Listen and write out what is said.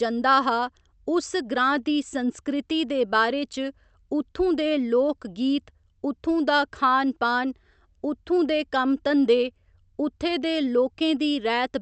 जदां हा उस ग्रांऽ दी संस्कृति दे बारे च, उत्थूं दे लोक गीत, उत्थूं दा खान पान, उत्थूं दे कम्म धंदे, उत्थे दे लोकें दी रैह्‌त